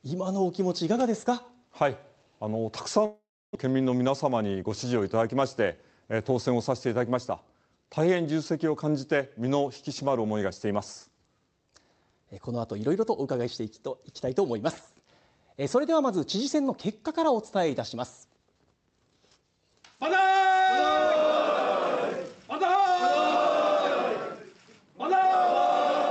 今のお気持ちいかがですかはいあのたくさ県民の皆様にご支持をいただきまして当選をさせていただきました大変重責を感じて身の引き締まる思いがしていますこの後いろいろとお伺いしていきといきたいと思いますそれではまず知事選の結果からお伝えいたします